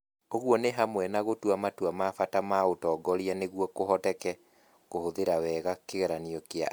Ũguo nĩ hamwe na gũtua matua ma bata ma ũtongoria nĩguo kũhoteke kũhũthĩra wega kĩgeranio kĩa